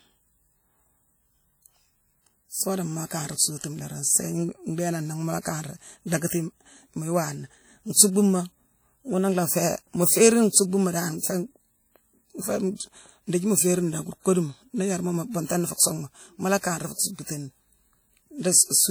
Soodama mu la kanra suusétine nlééranghma. Sayigne ghune ndéé nangh nnéé mu la kanra dackatine muyi iwaana. Nsuuckbuma, ghune nlhaa féé-mu féérine suuckbuma dan nféé- nféé ndiiji mu féérine ni danga kooduma. Nii yéérma mu buuntani fuu suunghma. Mu la kanra fuu suuckbutini. Nruu